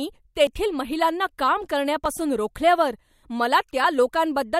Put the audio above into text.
तेथील महिलांना काम करण्यापासून रोखल्यावर मला त्या लोकांबद्दल